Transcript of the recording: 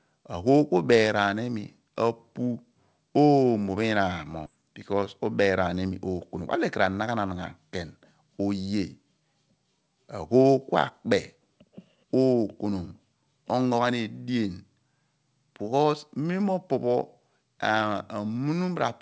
aghoogh ku ubeeraan apu oomo phe ihnam mo esi di ubeeraan iimi ookonom ku abile ken r'anaghanan ghan oye aghoogh ku akpe ongo ghan edien loor esi di mem di ahmunum r'apu